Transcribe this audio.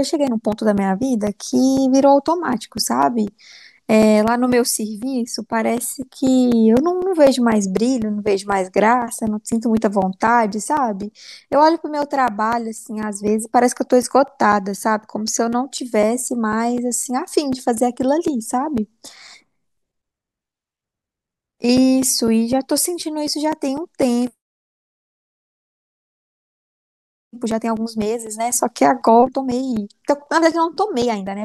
cheguei num ponto da minha vida que virou automático, sabe? É, lá no meu serviço, parece que eu não, não vejo mais brilho, não vejo mais graça, não sinto muita vontade, sabe? Eu olho pro meu trabalho, assim, às vezes, e parece que eu tô esgotada, sabe? Como se eu não tivesse mais, assim, a fim de fazer aquilo ali, sabe? Isso, e já tô sentindo isso já tem um tempo, já tem alguns meses, né? Só que agora eu tomei. Então, na verdade, eu não tomei ainda, né?